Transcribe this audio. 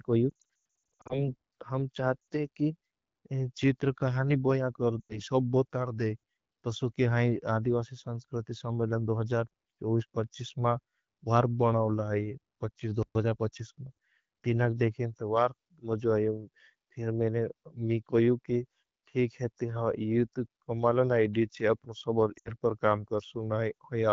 हम चाहते कि चीज कहानी बया करते सब बतारते हैं, तो सो कि हम आदिवासी समाजन चीज रहे हैं, दो हजार चाईबीस दो हजार पचीस मा वार्ग बनाओने लाई हैं। तीनाग देखें तो वार्ग मज़ू हैं। तो मैंने करता हूँ कि यूट्यूब कमालन आदिवासी समाजन